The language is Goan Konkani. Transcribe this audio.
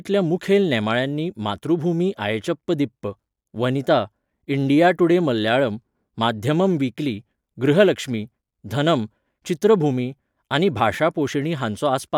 मुखेल नेमाळ्यांनी Mathrubhumi Azhchappathippu, Vanitha, India Today Malayalam, Madhyamam weekly, Grihalakshmi, Dhanam, Chithrabhumi आनी भाषापोषिणी हांचो आसपाव